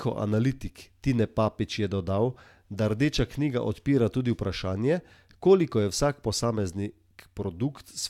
psihoanalitik Tine Papič je dodal, da Rdeča knjiga odpira tudi vprašanje, koliko je vsak posameznik produkt